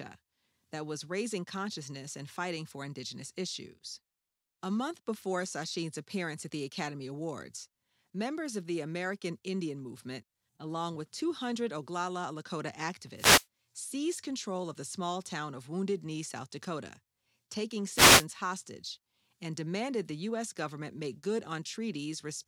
that was raising consciousness and fighting for indigenous issues. A month before Sacheen's appearance at the Academy Awards, members of the American Indian Movement, along with 200 Oglala Lakota activists, seized control of the small town of Wounded Knee, South Dakota, taking citizens hostage, and demanded the U.S. government make good on treaties